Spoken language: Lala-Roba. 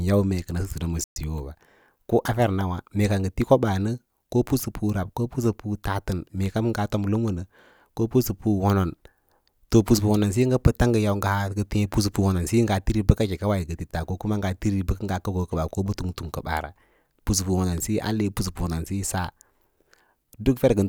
yau mee sən wo ma siyo ba ko a fer nawâ mee ka ngətí koɓaa nə ko pusapu rab ko pusapu tatən mee kam ngaa fom lumu nə ko pusapu wonon to pusapu wonon siyi ngə yau ngə têē bə ka a pusapu wonon siyi ngaa tiri bəku kə ngaa kəuba ko nga tiri bəka kə ngaa kəu ba ko nga tiri luktara pusapu wonon siyi a le sa duk fer ngən